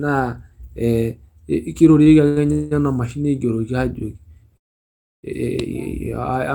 naa ee kirorieki ake ena mashini ajoki ee e